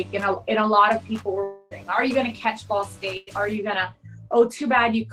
and a, and a lot of people were wondering, are you going to catch Ball State? Are you going to, oh, too bad you